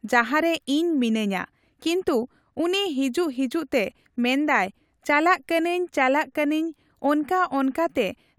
ᱡᱟᱦᱟᱸᱨᱮ ᱤᱧ ᱢᱤᱱᱟᱹᱧᱟ ᱾ ᱠᱤᱱᱛᱩ ᱩᱱᱤ ᱦᱤᱡᱩᱜ ᱦᱤᱡᱩᱜ ᱛᱮ ᱢᱮᱱᱫᱟᱭ ᱪᱟᱞᱟᱜ ᱠᱟᱹᱱᱟᱹᱧᱼᱪᱟᱞᱟᱜ ᱠᱟᱹᱱᱟᱧ ᱚᱱᱠᱟᱼᱚᱱᱠᱟ ᱛᱮ